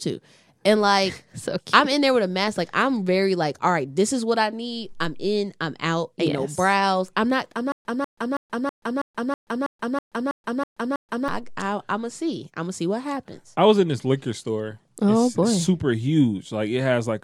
And like so I'm in there with a mask. Like I'm very like, all right, this is what I need. I'm in, I'm out, ain't yes. no brows. I'm not I'm not I, I I'ma see. I'ma see what happens. I was in this liquor store Oh it's boy! Super huge. Like it has like